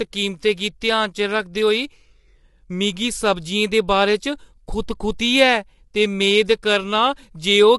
कीमतें गी ध्याना च रखदे होई, मिगी सब्जियें दे बारे च खुतखुती ऐ ते मेद करनां जे ओह्